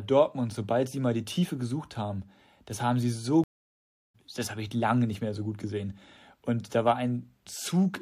Dortmund, sobald sie mal die Tiefe gesucht haben, das haben sie so das habe ich lange nicht mehr so gut gesehen. Und da war ein Zug